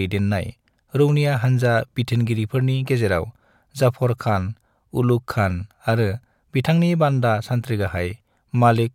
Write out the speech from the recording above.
दैदेन्नाय रौनिया हानजा बिथोनगिरिफोरनि गेजेराव जाफार खान, उलुग खान आरो बिथांनि बान्दा-सानथ्रिगाहाय मालिक